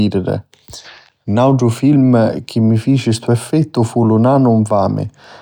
ridiri. Nàutru filmi chi mi fici st'effettu fu "Lu Nanu nfami",